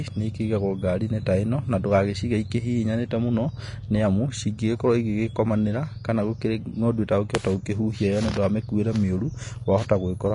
nĩ ikĩigagwo ngari-inĩ ta ĩno na ndũgagĩcige ikĩhihinyanĩte mũno, nĩ amu cingĩgĩkorwo igĩkomanĩra kana gũkĩrĩ ng'ondu ĩtagũkĩhota gũkĩhuhia nĩ ũndũ wa mĩkuĩre mĩũru. Wahota gwĩkora